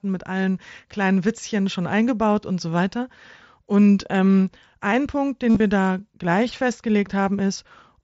mit allen kleinen Witzchen schon eingebaut und so weiter. Und ähm, ein Punkt, den wir da gleich festgelegt haben, ist,